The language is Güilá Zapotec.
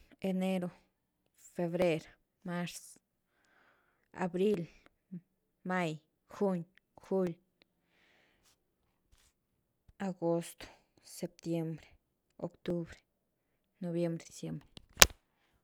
Enero-enero, febrer, marz, abril, may, juni, juli, agost, septiembre, octubre, noviembre, diciembre.